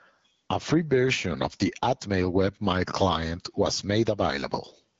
A free version of the atmail webmail client was made available.